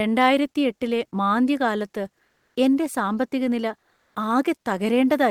രണ്ടായിരത്തിയെട്ടിലെ മാന്ദ്യകാലത്ത് എന്‍റെ സാമ്പത്തികനില ആകെ തകരേണ്ടതായിരുന്നു.